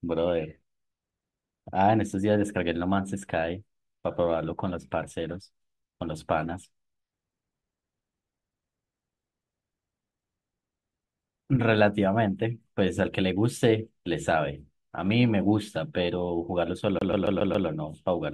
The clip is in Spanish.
Brother. Ah, en estos días descargué el No Man's Sky para probarlo con los parceros, con los panas. Relativamente, pues al que le guste, le sabe. A mí me gusta, pero jugarlo solo no, para